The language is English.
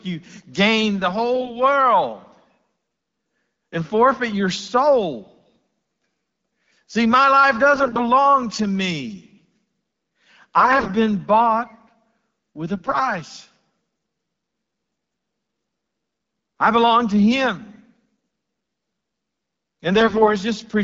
you gain the whole world and forfeit your soul? See, my life doesn't belong to me. I've been bought with a price. I belong to Him. And therefore, it's just